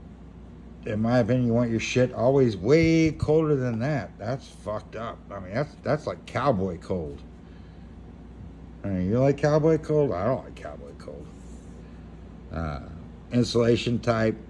In my opinion, you want your shit always way colder than that. That's fucked up. I mean, that's that's like cowboy cold. I mean, you like cowboy cold? I don't like cowboy cold. Uh, insulation type,